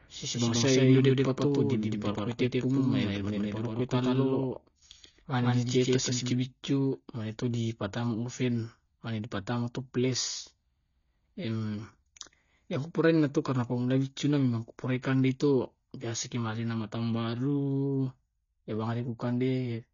Sesa bangsai do deppa to diparokkoi tepung, mane di parokkoi tallo, mane dicetak sibuccu-biccu, mane tu dipatama oven, mane tu dipattama toples, yaki purainna to karena pamulai biccu na kupurai kandei natu biasai kemalena matahung baru, iyamane ku kandei,